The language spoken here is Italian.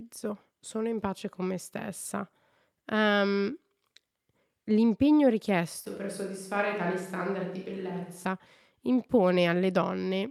sono in pace con me stessa. Um, l'impegno richiesto per soddisfare tali standard di bellezza impone alle donne